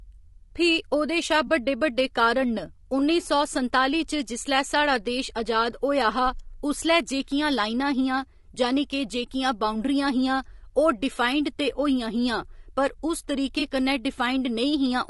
फ्ही ओह्दे शा बड्डे बड्डे कारण न उन्नी सौ संताली च जिसलै साढ़ा देश अजाद होएआ हा उसलै जेह्‌कियां लाइनां हियां जानी के जेह्‌कियां बाउंडरियां हियां ओह् डिफाइंड ते होइयां हियां पर उस तरीके कन्नै डिफाइंड नेईं हियां